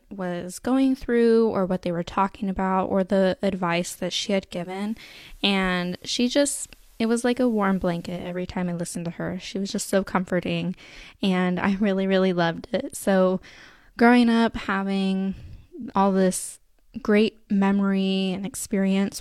was going through or what they were talking about or the advice that she had given. And she just, it was like a warm blanket every time I listened to her. She was just so comforting and I really, really loved it. So, growing up, having all this great memory and experience